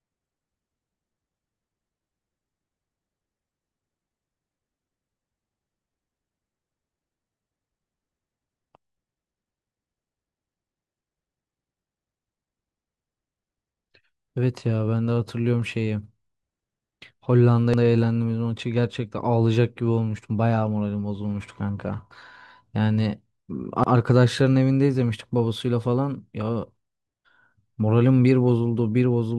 Evet ya ben de hatırlıyorum şeyi. Hollanda'ya elendiğimiz maçı gerçekten ağlayacak gibi olmuştum. Bayağı moralim bozulmuştu kanka. Yani m, arkadaşların evinde izlemiştik babasıyla falan. Ya moralim bir bozuldu bir bozuldu